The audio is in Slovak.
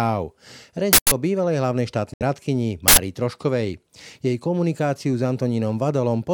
správ. Reč je o bývalej hlavnej štátnej radkyni Mári Troškovej. Jej komunikáciu s Antonínom Vadalom